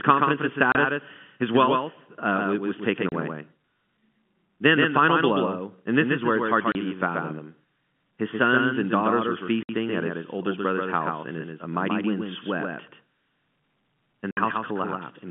his confidence, his status, his wealth uh, was taken away. Then the final blow, and this is where it's hard to even fathom. His sons and daughters were feasting at his older brother's house, and his, a mighty wind swept and house collapsed and